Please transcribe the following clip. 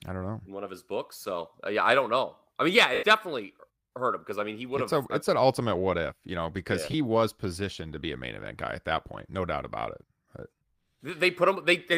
I don't know in one of his books? So uh, yeah, I don't know. I mean, yeah, it definitely hurt him because I mean he would have. It's, it's, an ultimate what if, you know, because yeah. he was positioned to be a main event guy at that point, no doubt about it. But... They put him. They,